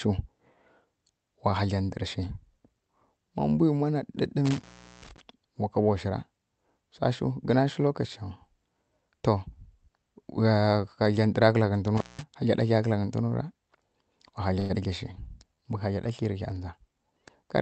shu wa hagla ndǝr shi ma mbwumwa na ɗǝɗǝmi wa kaŋo shira? Wsashu gǝnashu lokaciyarau to hagla ndǝra kǝla ghǝntǝnu hagla ɗagla kǝla ghǝntǝnu ra wa hagla ɗagli shi mbǝ hagla ɗagli rǝɦa ndza har